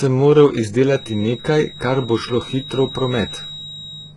sem moral izdelati nekaj, kar bo šlo hitro v promet.